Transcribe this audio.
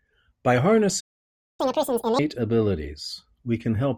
By harnessing a persons innate abilities we can help